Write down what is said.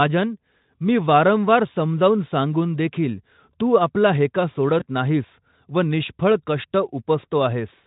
राजन्, मी वारंवार समजावून सांगून देखील तू आपला हेका सोडत नाहीस व निष्फळ कष्ट उपसतो आहेस.